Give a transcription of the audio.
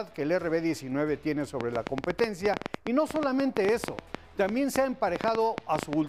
que el RB19 tiene sobre la competencia y no solamente eso, también se ha emparejado a su ultra